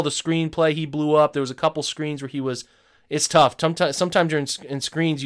the screenplay he blew up. There was a couple screens where he was. It's tough. Sometimes, sometimes you're in, in screens,